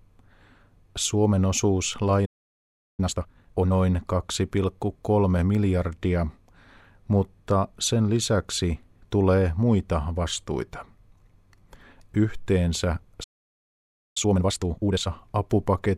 Suomen osuus lainasta – on noin 2,3 miljardia, mutta sen lisäksi tulee muita vastuita. Yhteensä Suomen vastuu uudessa apupaketissa